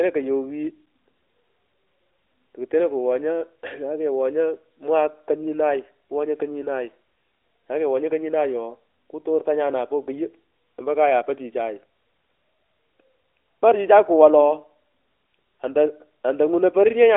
ngilan to kuteno koyoyi toku teno kowonyo nyini kowonyo mwaki konyinay inyini kowonyo konyinay ooh kutor tanyay napo kuyu ompo kayay po chichay mar chichay kuwa lo onto onto ngunoy pororyenyan